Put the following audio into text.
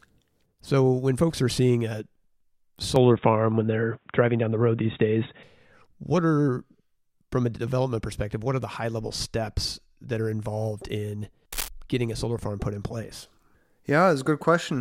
So when folks are seeing a solar farm when they're driving down the road these days, what are from a development perspective, what are the high level steps that are involved in getting a solar farm put in place? Yeah, it's a good question.